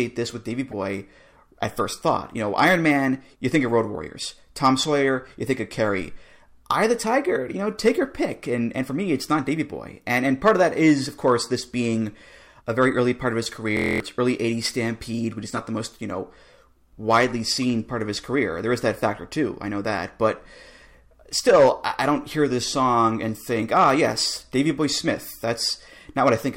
this with Davey Boy at first thought. You know, Iron Man, you think of Road Warriors. Tom Sawyer, you think of Kerry. Eye the Tiger, you know, take your pick. And, and for me, it's not Davey Boy. And, and part of that is, of course, this being a very early part of his career. It's early 80s Stampede, which is not the most, you know, widely seen part of his career. There is that factor too, I know that. But still, I don't hear this song and think, ah, yes, Davey Boy Smith. That's not what I think